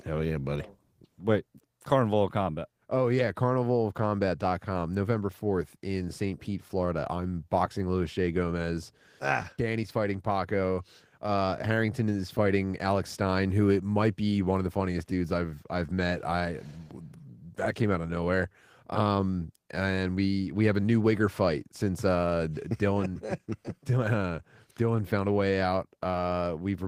Hell yeah, buddy. Wait, Carnival Combat. Oh yeah, carnivalofcombat.com, November 4th in St. Pete, Florida. I'm boxing Louis Shea Gomez. Ah. Danny's fighting Paco. Uh, Harrington is fighting Alex Stein, who it might be one of the funniest dudes I've I've met. I that came out of nowhere. Um, and we we have a new Wigger fight since uh, Dylan Dylan, uh, Dylan found a way out. Uh, we've